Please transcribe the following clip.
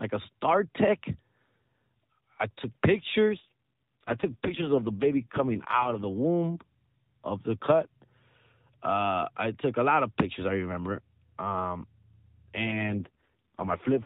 like a StarTAC. I took pictures. I took pictures of the baby coming out of the womb, of the cut. Uh, I took a lot of pictures. I remember, um, and on my flip